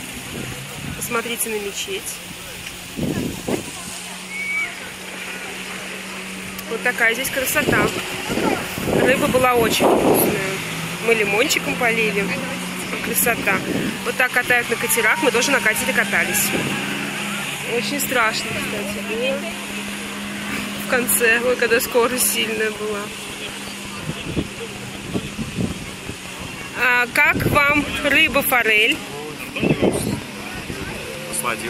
Посмотрите на мечеть. Вот такая здесь красота. Рыба была очень вкусная. Мы лимончиком полили. Красота. Вот так катают на катерах. Мы тоже на катере катались. Очень страшно, кстати в конце, ой, когда скорость сильная была. А как вам рыба форель? Насладился